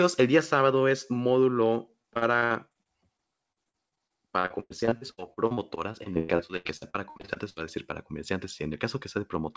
el día sábado es módulo para, para comerciantes o promotoras. En el caso de que sea para comerciantes, se va a decir para comerciantes. Y en el caso que sea de promotoras,